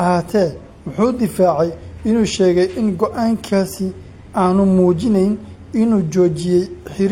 ahaatee, wuxuu difaacay inuu sheegay in go’aankaasi aanu muujinayn inuu joojiyay